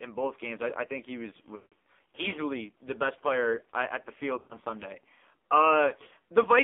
in, both games. I, I, think he was was easily the best player at, at the field Sunday. Uh, the